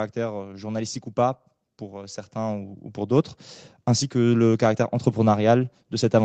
caractère euh, journalistique ou pas pour euh, certains ou pour d'autres, ainsi que le caractère entrepreneurial de cette